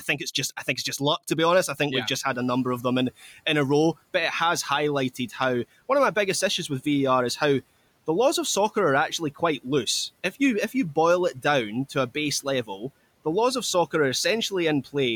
think it's just I think it's just luck, to be honest. I think yeah. we've just had a number of them in in a row, but it has highlighted how one of my biggest issues with VAR is how the laws of soccer are actually quite loose. If you if you boil it down to a base level, the laws of soccer are essentially in place